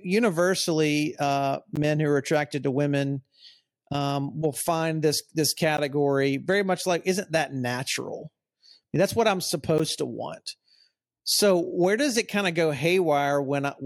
universally, uh, men who are attracted to women um, will find this this category very much like isn't that natural? I mean, that's what I'm supposed to want. So where does it kind of go haywire when I,